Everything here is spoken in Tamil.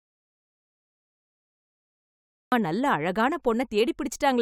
நல்ல அழகான பொண்ண தேடி பிடிச்சிட்டாங்களேடா...